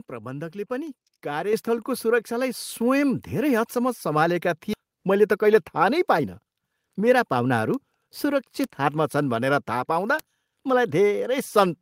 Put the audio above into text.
प्रबन्धकले पनि कार्यस्थलको सुरक्षालाई स्वयं धेरै हदसम्म सम्हालेका थिए मैले त कहिल्यै थाहा नै पाइनँ! मेरा पाहुनाहरू सुरक्षित हातमा छन् भनेर थाहा पाउँदा मलाई धेरै सन्तोक